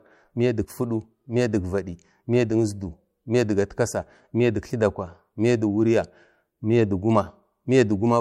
miya avaro fudu, miya avaro vad. Miya avaro isdu, miya avaro gatkasa, miya avaro wulya, miya dik guma, miya dir guma